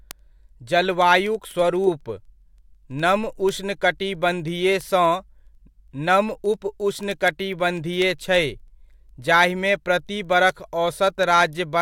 जलवायुक स्वरूप, नम उष्णकटिबन्धीयसँ नम उप उष्णकटिबन्धीय छै, जाहिमे प्रति बरख औसत राज्य